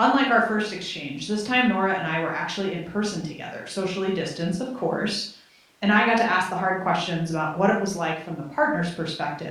Unlike our first exchange, this time Nora and I were actually in person together, socially distanced, of course. And I got to ask the hard questions about what it was like from the partner's perspective